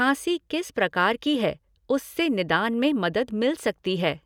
खाँसी किस प्रकार की है, उससे निदान में मदद मिल सकती है।